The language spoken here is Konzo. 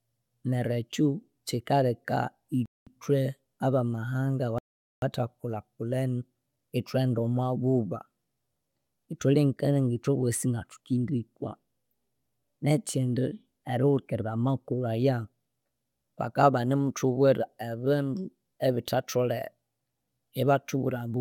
neryo ekyo kyikalheka yithwe abamahanga awathakulhakulhene yithwa enda omwabuba yithwalhengekania ngithwabosi ngathukindikwa, nekyindi erihulhikirira amakuru aya bakabya yibanimuthubwira ebindu ebithatholere yibathubira ambu